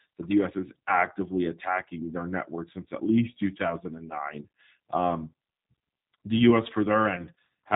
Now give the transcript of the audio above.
that the US is actively attacking their network since at least 2009. Um, the US, for their end,